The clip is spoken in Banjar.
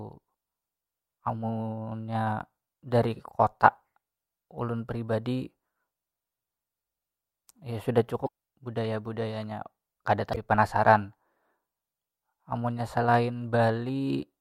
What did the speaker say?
amunnya dari kota ulun pribadi ya sudah cukup budaya budayanya kada tapi panasaran, amunnya selain bali